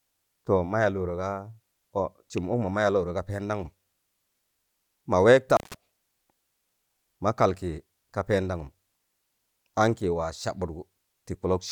To ma yaa lọọro ga ọ sụm ụkmọ maya lọọro ̣ka pẹẹndagụm ma wẹẹg tal ma kalkịị ka pẹẹdagụm ankị waa sabụdgụ tị kụlọk